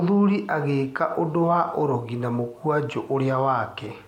Mũthuri agĩĩka ũndũ wa ũrogi na mũkwanjũ ũrĩa wake.